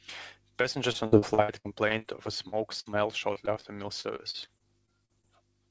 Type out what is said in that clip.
Passengers on the flight complained of a smoke smell shortly after meal service.